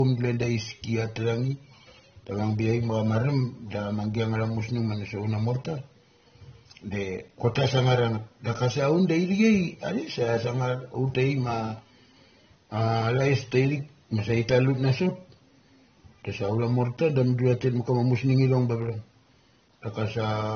gum da chule da aiski chia tha nge da avang biavik da chama arem da amangia musng ma na sot auna morta dechokta sungan angeth. Daka sa undaithikai athe da sa sangar ut taithik ma athais tarthik masa thi tal ut nasot dasa autha morta damudu tha tet makama musng ithong ba vathong. Daka sa